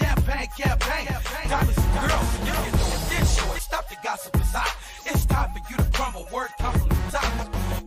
Champagne, campaign, diamonds and girls. If you know it, then it. Stop the gossip, it's hot. It's time for you to crumble. Word comes from the top.